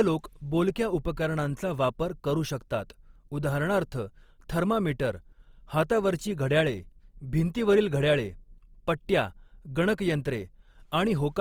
लोक बोलक्या उपकरणांचा वापर करू शकतात, उदा. थर्मामीटर, हातावरची घड्याळे, भिंतीवरील घड्याळे, पट्ट्या, गणकयंत्रे आणि